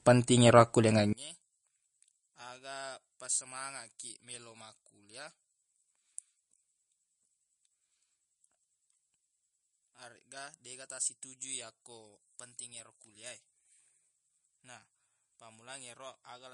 penting ero akkuliangengnge aga pasemangakkiq meloq makkulia aregga dega tasitujui yakko penting ero kulia e na pammulang ero aga